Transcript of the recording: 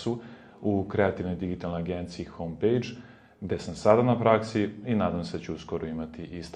u kreativnoj digitalnoj agenciji Homepage, gde sam sada na praksi i nadam se da ću uskoro imati i